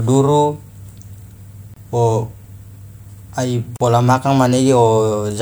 duru o ai pola makan manege o